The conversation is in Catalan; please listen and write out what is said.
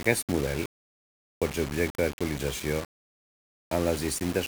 Aquest model pot ser objecte d'actualització en les distintes